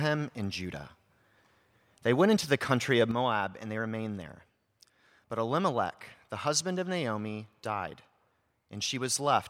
in Judah. They went into the country of Moab and they remained there. But Elimelech, the husband of Naomi, died, and she was left